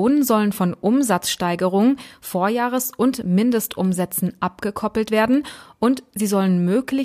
sollen von Umsatzsteigerungen, Vorjahres- und Mindestumsätzen abgekoppelt werden und sie sollen möglichst